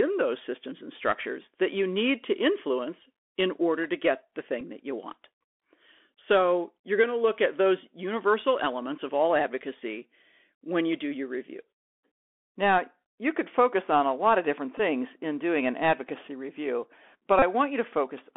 those systems and structures that you need to influence in order to get the thing that you want. So you're going to look at those universal elements of all advocacy when you do your review. Now, you could focus on a lot of different things in doing an advocacy review, but I want you to focus